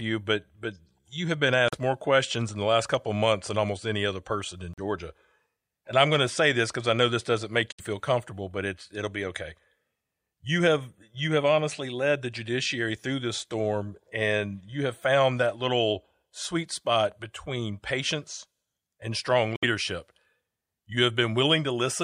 few, but but you have been asked more questions in the last couple of months than almost any other person in Georgia. And I'm going to say this because I know this doesn't make feel comfortable, but it's it'll be okay you have you have honestly led the judiciary through this storm, and you have found that little sweet spot between patience and strong leadership. You have been willing to listen.